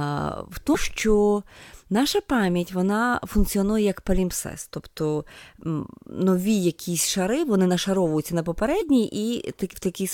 в тому, що наша пам'ять вона функціонує як палімпсест, тобто нові якісь шари вони нашаровуються на попередній, і в такий